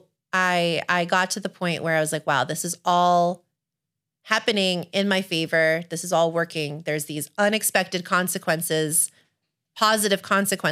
I I got to the point where I was like, wow, this is all happening in my favor. This is all working. There's these unexpected consequences, positive consequences